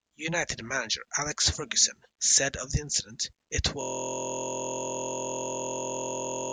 United manager Alex Ferguson said of the incident It was